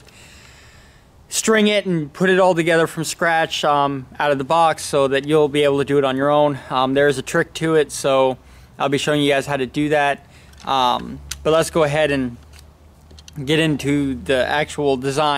string it and put it all together from scratch um, out of the box so that you'll be able to do it on your own. Um, there is a trick to it, so I'll be showing you guys how to do that. Um, but let's go ahead and get into the actual design